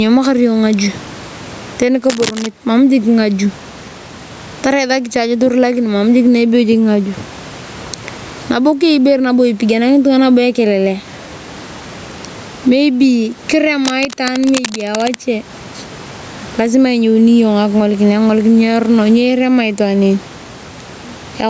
iyongaju tani kiburunit mam jik ngajui tarai isaki cha ayotoroor nabo keyei ibere nipiganakini ekelele maybe kiremaa itaan awache lasima inyeuri akingoliuiri nyo erono. nyo erema itaan en.